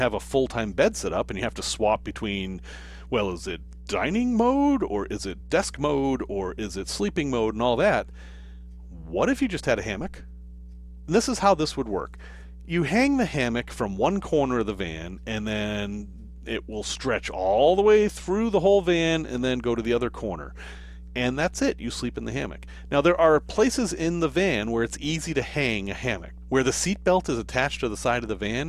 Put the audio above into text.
have a full time bed set up and you have to swap between, well, is it dining mode or is it desk mode or is it sleeping mode and all that, what if you just had a hammock? And this is how this would work. You hang the hammock from one corner of the van, and then it will stretch all the way through the whole van and then go to the other corner and that's it. You sleep in the hammock. Now, there are places in the van where it's easy to hang a hammock. Where the seatbelt is attached to the side of the van,